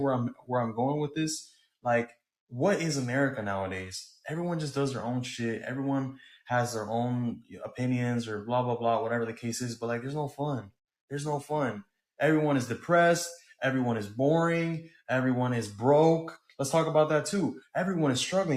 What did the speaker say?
where I'm where I'm going with this? Like, what is America nowadays? Everyone just does their own shit. Everyone has their own opinions or blah blah blah, whatever the case is. But like, there's no fun. There's no fun. Everyone is depressed. Everyone is boring. Everyone is broke. Let's talk about that too. Everyone is struggling.